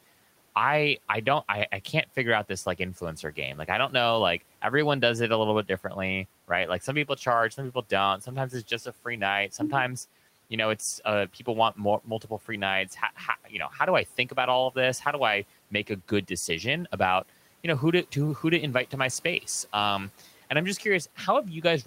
I I don't I, I can't figure out this like influencer game. Like I don't know, like everyone does it a little bit differently, right? Like some people charge, some people don't. Sometimes it's just a free night. Mm-hmm. Sometimes mm-hmm you know, it's uh, people want more, multiple free nights. How, how, you know, how do I think about all of this? How do I make a good decision about, you know, who to, to who to invite to my space? Um, and I'm just curious, how have you guys